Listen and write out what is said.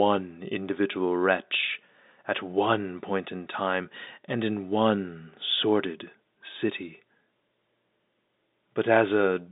one individual wretch at one point in time and in one sordid city. But as a